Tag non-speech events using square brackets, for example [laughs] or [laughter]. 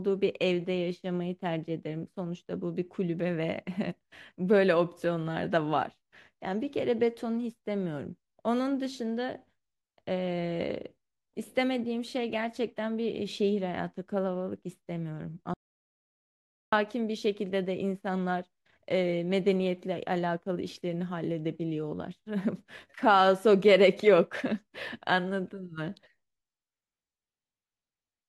bir evde yaşamayı tercih ederim. Sonuçta bu bir kulübe ve [laughs] böyle opsiyonlar da var. Yani bir kere betonu istemiyorum. Onun dışında ee, istemediğim şey gerçekten bir e, şehir hayatı. Kalabalık istemiyorum. sakin bir şekilde de insanlar e, medeniyetle alakalı işlerini halledebiliyorlar. [laughs] Kaos o gerek yok. [laughs] Anladın mı?